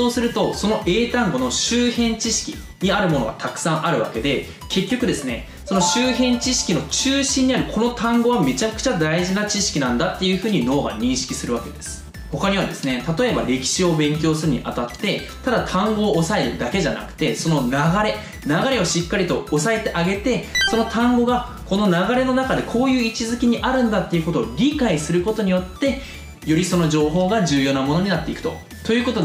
うすると、その英単語の周辺知識にあるものがたくさんあるわけで、結局ですね、その周辺知識の中心にあるこの単語はめちゃくちゃ大事な知識なんだっていうふうに脳が認識するわけです。他にはですね例えば歴史を勉強するにあたってただ単語を押さえるだけじゃなくてその流れ流れをしっかりと押さえてあげてその単語がこの流れの中でこういう位置づけにあるんだっていうことを理解することによってよりその情報が重要なものになっていくと。ということ